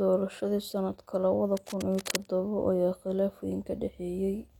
Doorashadii sannadka labada kun iyo toddoba ayaa khilaaf weyni ka dhexeeyey.